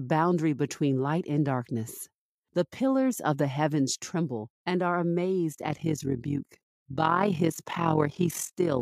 boundary between light and darkness. The pillars of the heavens tremble and are amazed at his rebuke. By his power, he stills